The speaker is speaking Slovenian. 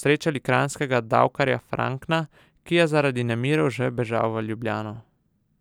srečali kranjskega davkarja Frankna, ki je zaradi nemirov že bežal v Ljubljano.